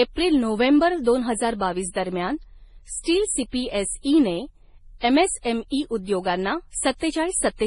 April November दोन हजार बावीस दरम्यान, steel C P S E ने एमएसएमई उद्योगांना सत्तेचाळीस